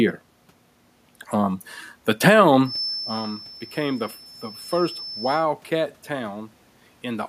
Um, the town um, became the, the first wildcat town in the